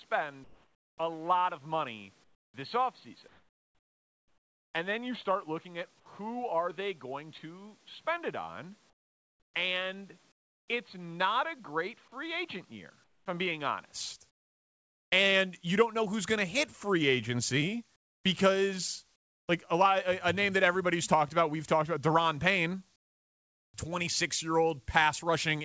spend a lot of money this offseason. And then you start looking at who are they going to spend it on? And it's not a great free agent year, if I'm being honest and you don't know who's going to hit free agency because like a lot a, a, name that everybody's talked about we've talked about Daron Payne 26 year old pass rushing